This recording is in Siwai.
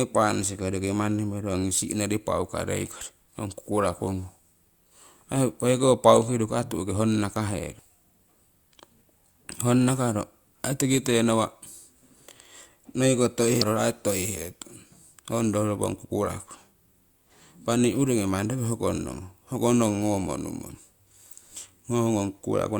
panisi koriki manni mirahu ongyori sihhnori paaukareikori ong kukuraknung ai hoko paaukiriku tuuhki honnakaherong honnakaro ai tikite nawa' noiko toihe haruro toi hetong hongno rokong kukuraku impah nii uringi mani rokii hoko nong ngomo nuummong, ho ngong kukuraku